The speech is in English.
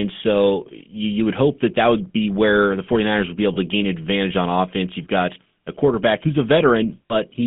so you, you would hope that that would be where the 49ers would be able to gain advantage on offense. You've got a quarterback who's a veteran, but he's